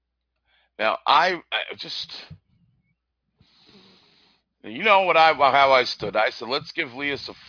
Now, I, I just you know what I how I stood. I said, let's give Lias a